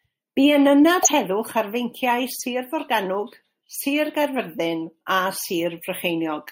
Bu yn ynad heddwch ar feinciau Sir Forgannwg, Sir Gaerfyrddin a Sir Frycheiniog.